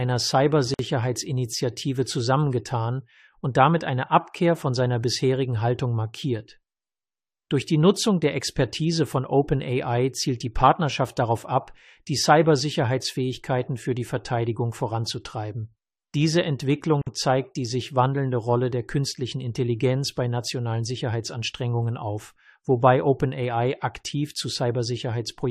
einer Cybersicherheitsinitiative zusammengetan und damit eine Abkehr von seiner bisherigen Haltung markiert. Durch die Nutzung der Expertise von OpenAI zielt die Partnerschaft darauf ab, die Cybersicherheitsfähigkeiten für die Verteidigung voranzutreiben. Diese Entwicklung zeigt die sich wandelnde Rolle der künstlichen Intelligenz bei nationalen Sicherheitsanstrengungen auf, wobei OpenAI aktiv zu Cybersicherheitsprojekten